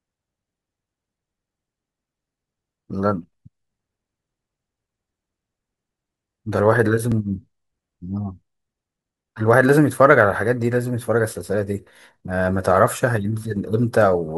لا ده الواحد لازم آه. الواحد لازم يتفرج على الحاجات دي لازم يتفرج على السلسلة دي ما, ما تعرفش هينزل امتى او